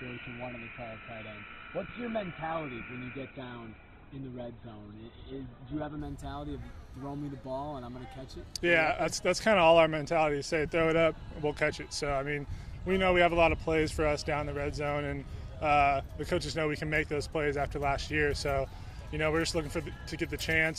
throw it to one of the tall tight ends. What's your mentality when you get down in the red zone? Is do you have a mentality of throw me the ball and I'm going to catch it? Yeah, that's that's kind of all our mentality. Say throw it up, we'll catch it. So I mean, we know we have a lot of plays for us down the red zone, and uh, the coaches know we can make those plays after last year. So, you know, we're just looking for the, to get the chance,